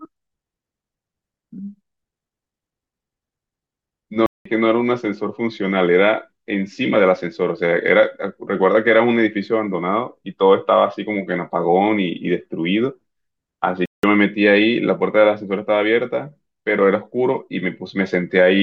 No, es que no era un ascensor funcional, era encima del ascensor. O sea, era, recuerda que era un edificio abandonado y todo estaba así como que en apagón y, y destruido. Así yo me metí ahí, la puerta del ascensor estaba abierta, pero era oscuro y me, pues, me senté ahí